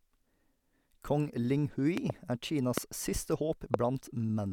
Kong Linghui er Kinas siste håp blant mennene.